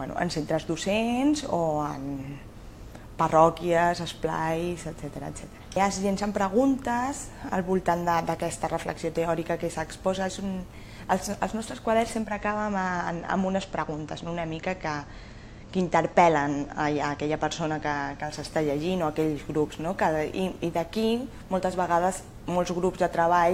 bueno, en centres docents o en, parròquies, esplais, etc etc. ha gent amb preguntes al voltant d'aquesta reflexió teòrica que s'exposa. Un... Els, els nostres quaderns sempre acaben amb, amb unes preguntes, no? una mica que, que interpel·len a, a aquella persona que, que els està llegint o aquells grups. No? Que, I i d'aquí, moltes vegades, molts grups de treball